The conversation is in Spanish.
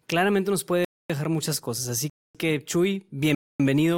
claramente nos puede dejar muchas cosas. Así que, Chuy, bienvenido